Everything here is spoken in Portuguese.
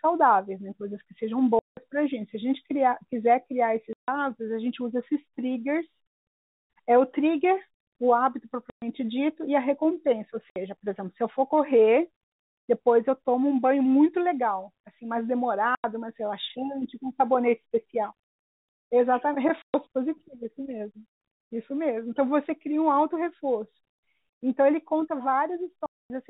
saudáveis, né? Coisas que sejam boas para a gente. Se a gente criar, quiser criar esses hábitos, a gente usa esses triggers. É o trigger, o hábito propriamente dito e a recompensa. Ou seja, por exemplo, se eu for correr, Depois eu tomo um banho muito legal, assim, mais demorado, mais relaxante, com um sabonete especial. Exatamente, reforço positivo, isso mesmo. Isso mesmo. Então você cria um auto-reforço. Então ele conta várias histórias, assim,